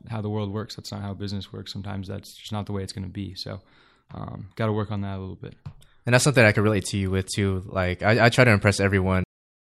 how the world works. That's not how business works. Sometimes that's just not the way it's going to be. So um, got to work on that a little bit. And that's something I can relate to you with too. Like I, I try to impress everyone, and